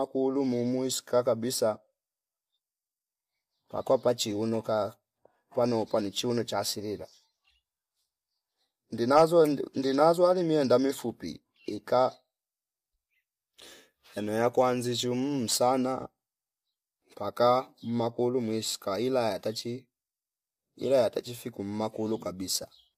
makulu mumu iska kabisa pako pachi unoka kwanu kwanichune cha silila ndinazo- ndinazwani miyenda mifupi ika pano ya kuanzishu mhh sana paka mmakulu mwiska ila yatachi ila yatachi fiku mmkalo kabisa